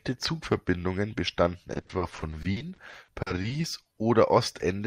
Zugverbindungen bestanden etwa von Wien, Paris oder Ostende